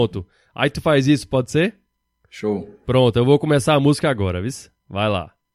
Pronto. Aí tu faz isso, pode ser? Show. Pronto, eu vou começar a música agora, viu? Vai lá.